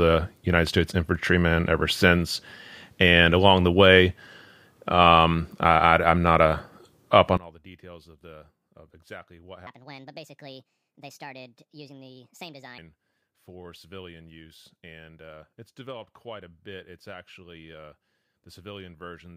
the United States infantryman ever since. And along the way, um, I, am not a, uh, up on all the details of the of exactly what happened when, but basically, they started using the same design for civilian use, and uh, it's developed quite a bit. It's actually uh, the civilian versions